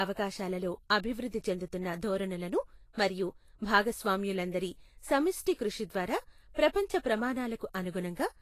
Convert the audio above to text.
అవకాశాలలో అభివృద్ధి చెందుతున్న ధోరణులను మరియు భాగస్వాములందరి సమిష్టి కృషి ద్వారా ప్రపంచ ప్రమాణాలకు అనుగుణంగా